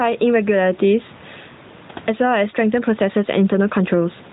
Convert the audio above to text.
irregularities as well as strengthen processes internal controls